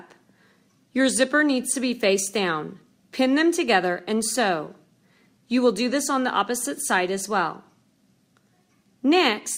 Your zipper needs to be face down. Pin them together and sew. You will do this on the opposite side as well. Next,